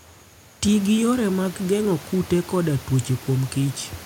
Ti gi yore mag geng'o kute koda tuoche kuom kich